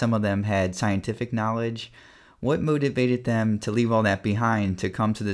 Some of them had scientific knowledge. What motivated them to leave all that behind to come to this